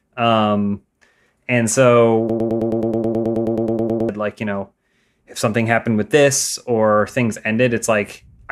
um and so said like you know if something happened with this or things ended it's like i